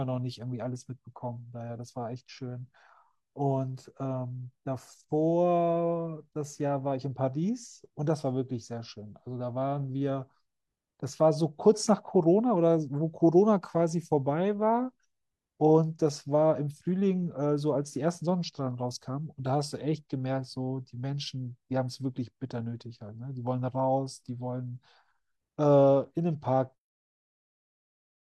noch nicht irgendwie alles mitbekommen. Daher, das war echt schön. Und ähm, davor, das Jahr war ich in Paris und das war wirklich sehr schön. Also da waren wir das war so kurz nach Corona oder wo Corona quasi vorbei war. Und das war im Frühling, äh, so als die ersten Sonnenstrahlen rauskamen. Und da hast du echt gemerkt, so die Menschen, die haben es wirklich bitter nötig halt. Ne? Die wollen raus, die wollen äh, in den Park gehen, die wollen sich draußen